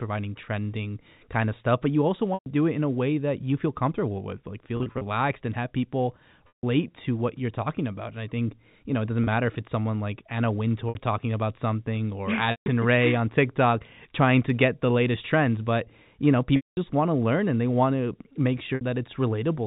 providing trending kind of stuff, but you also want do it in a way that you feel comfortable with, like feel relaxed and have people relate to what you're talking about. And I think, you know, it doesn't matter if it's someone like Anna Wintour talking about something or Addison Rae on TikTok trying to get the latest trends, but you know, people just want to learn and they want to make sure that it's relatable